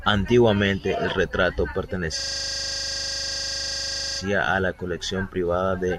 Antiguamente el retrato pertenecía a la colección privada de